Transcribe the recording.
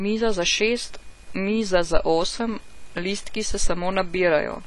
Miza za šest, miza za osem, listki se samo nabirajo.